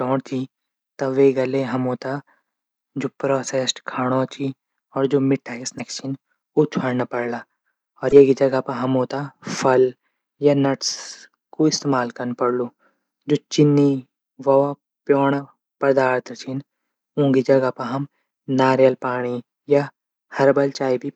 घटौण च त वेकली हमत जो प्रोस्टेट खाणू च मिठा स्नैक छन ऊ छुण पडला। येकी जगह हम फल या नटस कु ईस्तेमाल कन पडलू। जू चीनी वोलू पीणा पदार्थ छन ऊंकी जगह हम नारियल पाणि या हर्बल टी भी